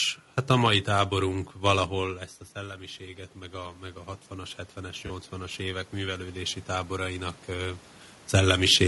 hát a mai táborunk valahol ezt a szellemiséget, meg a, meg a 60-as, 70-es, 80-as évek művelődési táborainak eh, szellemiségét